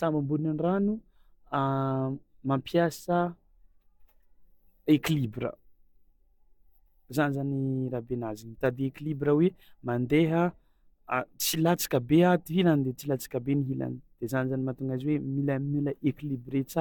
sambo ambony rano mampiasa équilibre, zany zany rahabenazy igny mitady équilibre hoe mandeha a- tsy latsaka be a ty ilany de tsy latsaka be ny ilany de zany zany mahatonga azy mila mila équilibré